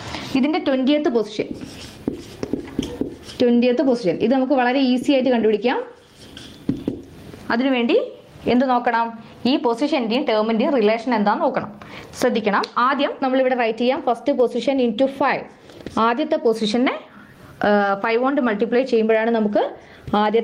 ഇതിൻ്റെ twentieth position twentieth position ഇത് നമുക്ക് വളരെ ഈസി ആയിട്ട് കണ്ടുപിടിക്കാം അതിനുവേണ്ടി എന്ത് നോക്കണം ഈ പൊസിഷൻ്റെയും ടേമിൻ്റെയും റിലേഷൻ എന്താണെന്ന് നോക്കണം ശ്രദ്ധിക്കണം ആദ്യം നമ്മളിവിടെ റൈറ്റ് ചെയ്യാം ഫസ്റ്റ് പൊസിഷൻ ഇൻറ്റു ഫൈവ് ആദ്യത്തെ പൊസിഷനെ ഫൈവ് കൊണ്ട് മൾട്ടിപ്ലൈ ചെയ്യുമ്പോഴാണ് നമുക്ക് ആദ്യത്തെ